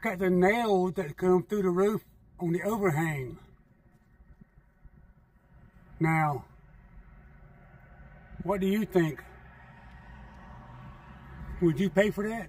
at the nails that come through the roof on the overhang. Now, what do you think? Would you pay for that?